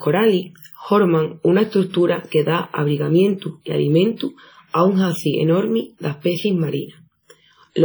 coralis horman una estrutura que da abrigamientu i alimentu a un haci enormi d'aspecis marinas. Los